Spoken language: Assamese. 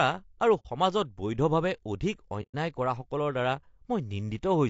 আৰু সমাজত বৈধভাৱে অধিক অন্যায় কৰাসকলৰ দ্বাৰা মই নিন্দিত